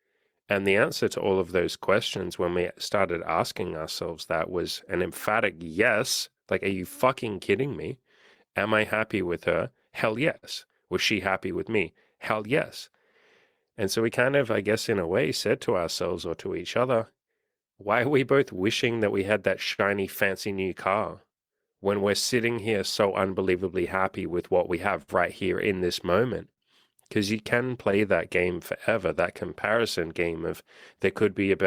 And the answer to all of those questions when we started asking ourselves that was an emphatic yes. Like, are you fucking kidding me? Am I happy with her? Hell yes. Was she happy with me? Hell yes. And so we kind of, I guess, in a way, said to ourselves or to each other, why are we both wishing that we had that shiny, fancy new car when we're sitting here so unbelievably happy with what we have right here in this moment? because you can play that game forever, that comparison game of there could be a